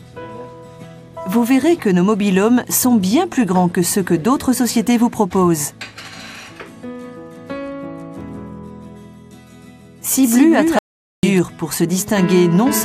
vous verrez que nos mobil-hommes sont bien plus grands que ceux que d'autres sociétés vous proposent. Ciblu a travaillé dur pour se distinguer non